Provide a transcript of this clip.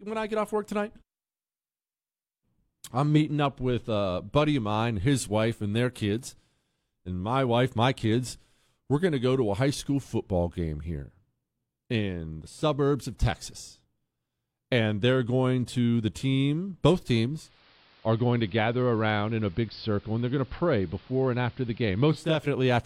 when I get off work tonight? I'm meeting up with a buddy of mine, his wife, and their kids, and my wife, my kids. We're going to go to a high school football game here in the suburbs of Texas. And they're going to, the team, both teams, are going to gather around in a big circle and they're going to pray before and after the game. Most definitely after